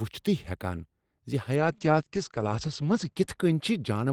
وُچھتھٕے ہیکان ز حیاتیات کس کلاسس منٛز کتھ کٔنۍ چھ جانورن